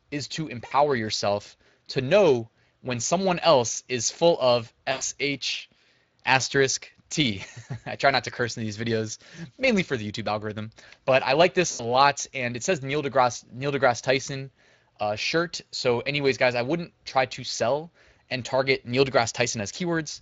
is to empower yourself to know when someone else is full of sh asterisk T. I try not to curse in these videos, mainly for the YouTube algorithm, but I like this lot. And it says Neil deGrasse Neil deGrasse Tyson uh, shirt. So, anyways, guys, I wouldn't try to sell and target Neil deGrasse Tyson as keywords